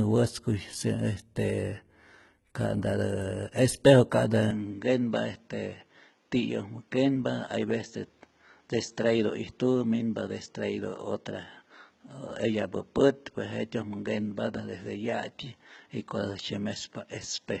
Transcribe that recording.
wätzkuy se este ka'ntatää espejo ka'ntatä nkenpa este ti'yojmä kenpa, hay veces distraido ijtutä minpa distraido otra eyapä pät, pues jetyojmä nkenpatä desde ya'tyij, jikotatäjtzye mespa espejo.